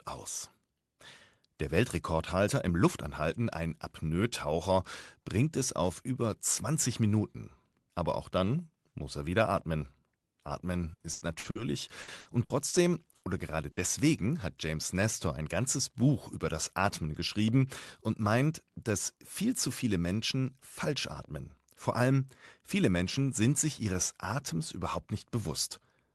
aus. Der Weltrekordhalter im Luftanhalten, ein Apnoe-Taucher, bringt es auf über 20 Minuten. Aber auch dann muss er wieder atmen. Atmen ist natürlich und trotzdem oder gerade deswegen hat James Nestor ein ganzes Buch über das Atmen geschrieben und meint, dass viel zu viele Menschen falsch atmen. Vor allem, viele Menschen sind sich ihres Atems überhaupt nicht bewusst.